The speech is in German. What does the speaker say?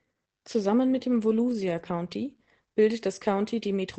Zusammen mit dem Volusia County bildet das County die